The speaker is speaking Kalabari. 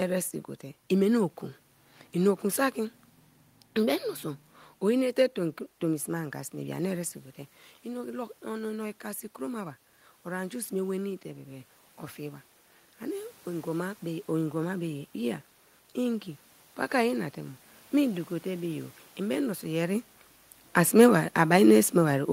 eresi gote rem mini okun i ini okun saki ebe minisco on ne te sme onga sme bia ani eresi go te ini olo ono no kasi kro ma ba o anju sme nueni te ofuba anic o c ngibo ma bee iya ngi pakaye inate mo me i du kote me ye-o i beni miniso yeri a sme bari, en sme bara